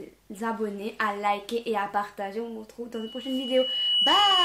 vous abonner, à liker et à partager. On vous retrouve dans une prochaine vidéo.